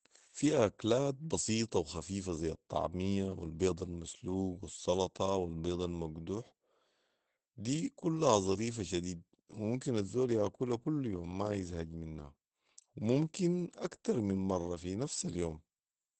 في اكلات بسيطه وخفيفه ، ذي الطعميه والبيض المسلوق و السطه والبيض المقدوح، دي كلها ظريفه شديد وممكن الزول ياكلها كل يوم ما بيزهج منها وممكن اكتر من مره في نفس اليوم